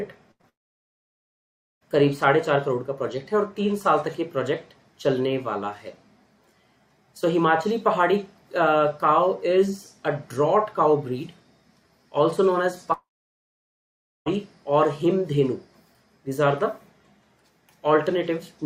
it करीब साढ़े चार करोड़ का प्रोजेक्ट है और तीन साल तक ये प्रोजेक्ट चलने वाला है so so, Himachali Pahari cow is a draught cow breed also known as Gauri और Himdhenu these are the alternative